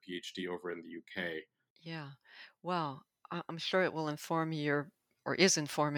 PhD over in the UK. Yeah. Well, I'm sure it will inform your, or is informing